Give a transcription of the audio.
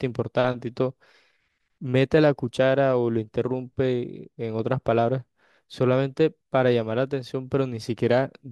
importante y todo, mete la cuchara o lo interrumpe, en otras palabras, solamente para llamar la atención, pero ni siquiera